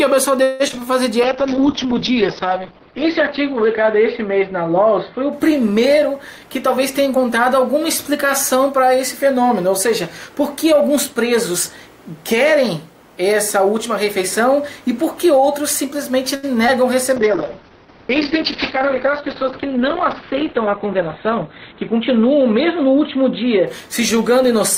a pessoa deixa para fazer dieta no último dia, sabe? Esse artigo publicado este mês na Laws foi o primeiro que talvez tenha encontrado alguma explicação para esse fenômeno, ou seja, por que alguns presos querem essa última refeição e por que outros simplesmente negam recebê-la. Eles identificaram que aquelas pessoas que não aceitam a condenação, que continuam mesmo no último dia se julgando